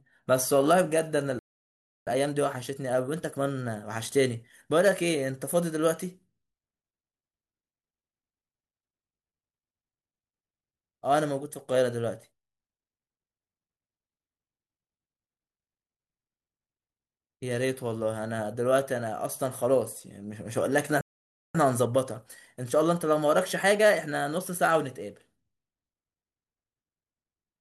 بس والله بجد انا الايام دي وحشتني قوي وانت كمان آه، وحشتني بقولك ايه انت فاضي دلوقتي اه انا موجود في القاهرة دلوقتي يا ريت والله انا دلوقتي انا اصلا خلاص يعني مش مش هقول لك ان احنا هنظبطها ان شاء الله انت لو ما وراكش حاجة احنا نص ساعة ونتقابل